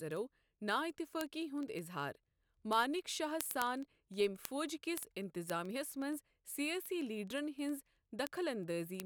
افسرو نااتفٲقی ہُنٛد اظہار، مانیک شاہس سان ییمۍ فوج کِس انتظامیاہس منٛز سیٲسی لیڈرن ہنز دخٕل انٛدٲزی